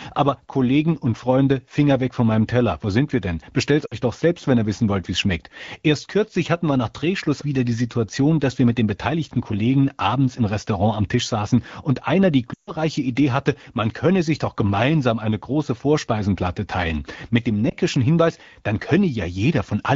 aber Kollegen und Freunde, Finger weg von meinem Teller. Wo sind wir denn? Bestellt's euch doch selbst, wenn ihr wissen wollt, wie's schmeckt. Erst kürzlich hatten wir nach Drehschluss wieder die Situation, dass wir mit den beteiligten Kollegen abends im Restaurant am Tisch saßen und einer die glorreiche Idee hatte, man könne sich doch gemeinsam eine große Vorspeisenplatte teilen. Mit dem neckischen Hinweis, dann könne ja jeder von